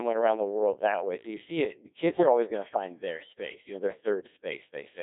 someone around the world that way. So you see it kids are always going to find their space, you know, their third space they say,